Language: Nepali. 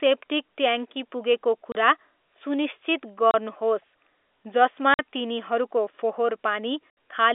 सेप्टिक ट्याङ्की पुगेको कुरा सुनिश्चित गर्नुहोस् जसमा तिनीहरूको फोहोर पानी खाली